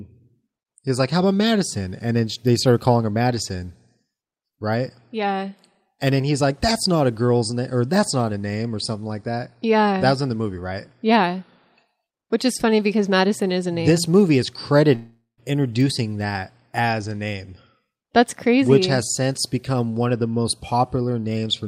he was like, "How about Madison?" And then they started calling her Madison, right? Yeah. And then he's like, "That's not a girl's name, or that's not a name, or something like that." Yeah. That was in the movie, right? Yeah. Which is funny because Madison is a name. This movie is credited introducing that as a name. That's crazy. Which has since become one of the most popular names for